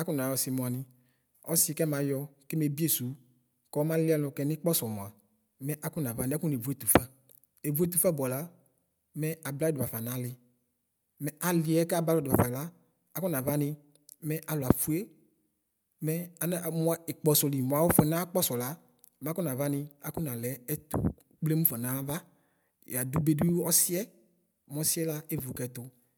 akɔnayɔsi muani, ǝsi kɛmayɔ, kemebiesu, kɔmalialo kɛ nukpɔsɔ mua, mɛ afɔna vani afonevuetu f́a. Evuetufa buala mɛ ablayidu ɣafa nali. Mɛ aliɛ kablayi duɣafala, afonavani me aluafue mɛ ana mu ikpɔsɔli muawuefuɛ nakpɔsɔ la, makɔvani akɔnale ɛtu kplemufa nava; yadubedui osie, mosiela evo keto.